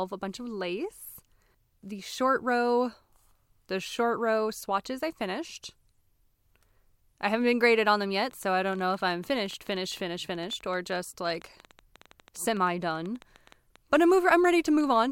a bunch of lace the short row, the short row swatches I finished. I haven't been graded on them yet, so I don't know if I'm finished, finished, finished, finished, or just like semi done. But I'm I'm ready to move on